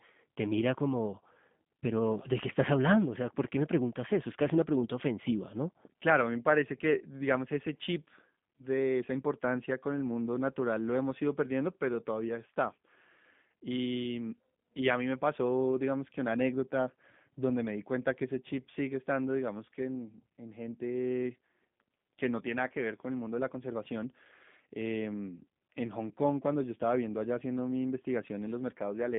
te mira como pero ¿de qué estás hablando? O sea, ¿por qué me preguntas eso? Es casi una pregunta ofensiva, ¿no? Claro, a mí me parece que, digamos, ese chip de esa importancia con el mundo natural lo hemos ido perdiendo, pero todavía está. Y, a mí me pasó, digamos, que una anécdota donde me di cuenta que ese chip sigue estando, digamos, que en, gente que no tiene nada que ver con el mundo de la conservación. Em, en Hong Kong, cuando yo estaba viendo allá haciendo mi investigación en los mercados de